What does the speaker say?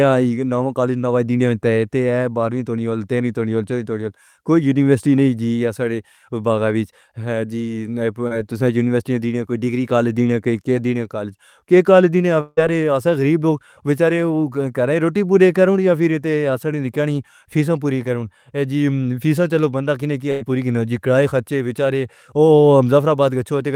آئیے ہم کالج نہیں دیں تے بارہویں تو نہیں اول تینویں توڑی جائے۔ کوئی یونیورسٹی نہیں جی اساڑے باغاں وچ ہے جی یونیورسٹی دی ڈگری کالج ڈگری کالج کالج تھا ریاسہ غریب بچہ ہے وہ کراے روٹی پوری کرن یا پھر تے اسڈنی فیسوں پوری کرن جی چلو بندا کینے کی پوری کنا کرایہ خرچے میچارے او بادگچوں تے